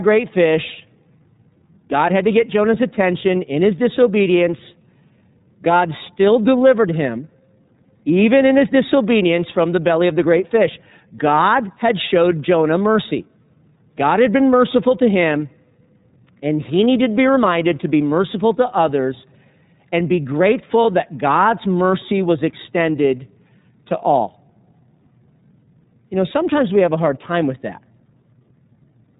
great fish, God had to get Jonah's attention in his disobedience. God still delivered him, even in his disobedience, from the belly of the great fish. God had showed Jonah mercy. God had been merciful to him, and he needed to be reminded to be merciful to others and be grateful that God's mercy was extended to all. You know, sometimes we have a hard time with that.